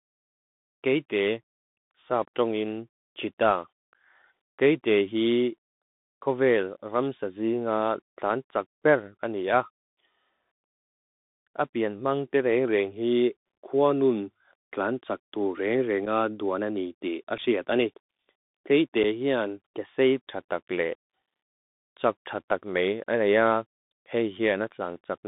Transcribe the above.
Keite sabdongin jida. Keite hi kovel ramsazi nga tlantsak per ania. Apien mang tereng reng hi kua nun tlantsak tu reng renga duana niti asiat ani. Keite hian keseyp tatak le. Tsak tatak me ania hei hian atlang tsak